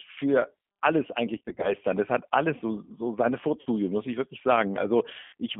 für alles eigentlich begeistern. Das hat alles so, so seine Vorzüge, muss ich wirklich sagen. Also ich